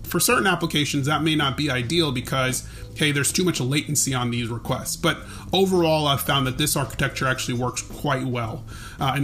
for certain applications, that may not be ideal because, hey, there's too much latency on these requests. But overall, I've found that this architecture actually works quite well. Uh,